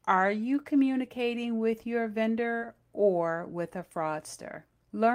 Are you communicating with your vendor or with a fraudster? Learn